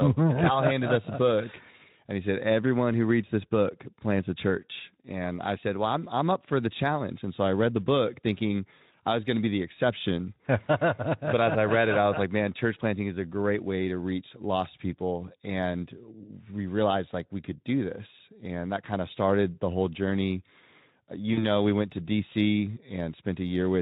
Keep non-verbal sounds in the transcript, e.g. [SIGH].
[LAUGHS] Cal handed us a book, and he said everyone who reads this book plants a church and i said well i'm, I'm up for the challenge and so i read the book thinking i was going to be the exception [LAUGHS] but as i read it i was like man church planting is a great way to reach lost people and we realized like we could do this and that kind of started the whole journey you know we went to dc and spent a year with